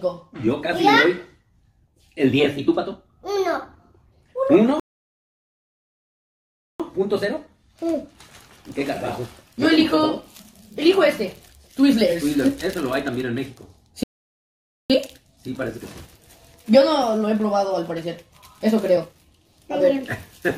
Yo casi le doy el 10. ¿Y tú, Pato? Uno. ¿Uno? ¿Punto cero? ¿Qué carajo? Yo elijo. Elijo este. Twizzlers. Twizzlers. Eso lo hay también en México. ¿Sí? Sí, parece que sí. Yo no lo he probado, al parecer. Eso creo.